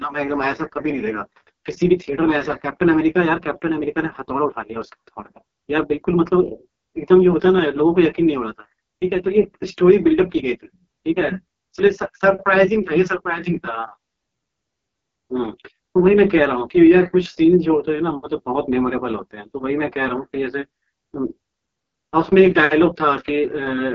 ना मैं एकदम ऐसा कभी नहीं देखा किसी भी थिएटर में ऐसा कैप्टन अमेरिका यार कैप्टन अमेरिका ने हथौड़ा उठा लिया उसके हथौड़े का यार बिल्कुल मतलब एकदम जो होता है ना लोगों को यकीन नहीं हो रहा था ठीक है तो ये स्टोरी बिल्डअप की गई थी ठीक है इसलिए सरप्राइजिंग था ये सरप्राइजिंग था हम्म तो वही मैं कह रहा हूँ कि यार कुछ सीन जो होते हैं ना मतलब बहुत मेमोरेबल होते हैं तो वही मैं कह रहा हूँ कि जैसे और उसमें एक डायलॉग था कि अ,